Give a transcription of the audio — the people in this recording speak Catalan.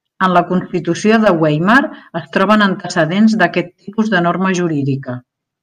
En la Constitució de Weimar es troben antecedents d'aquest tipus de norma jurídica.